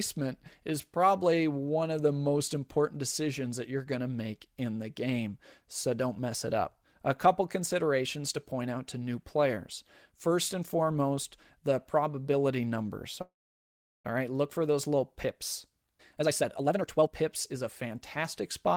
placement is probably one of the most important decisions that you're going to make in the game, so don't mess it up. A couple considerations to point out to new players. First and foremost, the probability numbers. All right, look for those little pips as I said, 11 or 12 pips is a fantastic spot.